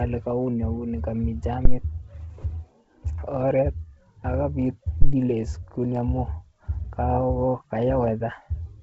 ale kami kuni ak kouni kami jamit oret, ak kapit delays kuni amuu kayaa weather